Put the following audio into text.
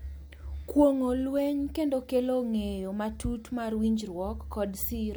Kuong’o lweny kendo kelo ng’eyo matut mar winjruok kod siro.